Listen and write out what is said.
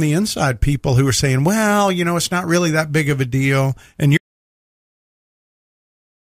the inside people who are saying, well, you know, it's not really that big of a deal. And your